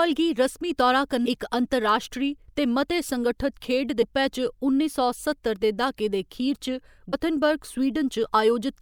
गी रस्मी तौरा कन्नै इक अंतर्राश्ट्री ते मते संगठित खेड्ड रूपै च उन्नी सौ सत्तर दे दहाके दे अखीर च गोथेनबर्ग, स्वीडन च आयोजित